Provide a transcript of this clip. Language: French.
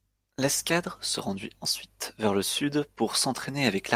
L'escadre se rendit ensuite vers le sud pour s'entraîner avec